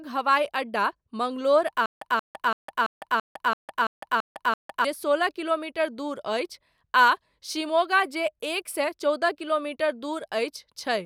हवाई अड्डा मंगलोर आ जे सोलह किलोमीटर दूर अछि आ शिमोगा जे एक सए चौदह किलोमीटर दूर अछि, छै।